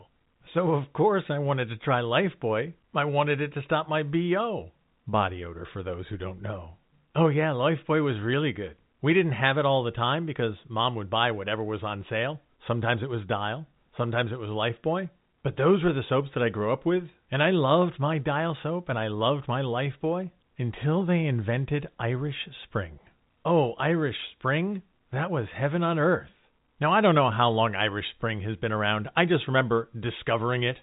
So, of course, I wanted to try Lifebuoy. I wanted it to stop my B.O. Body odor for those who don't know. Oh, yeah, Lifebuoy was really good. We didn't have it all the time because mom would buy whatever was on sale. Sometimes it was Dial, sometimes it was Lifebuoy. But those were the soaps that I grew up with, and I loved my Dial soap and I loved my Lifebuoy until they invented Irish Spring. Oh, Irish Spring? That was heaven on earth. Now, I don't know how long Irish Spring has been around. I just remember discovering it